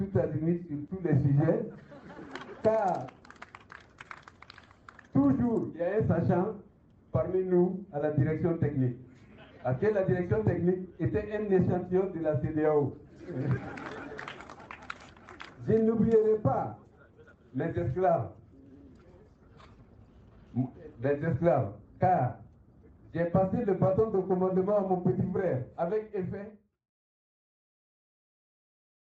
tout à sur tous les sujets car toujours, il y a un sachant parmi nous à la direction technique. à qui la direction technique était un échantillon de la CDAO. Je n'oublierai pas mes esclaves. Mes esclaves. Car j'ai passé le bâton de commandement à mon petit frère avec effet de droit.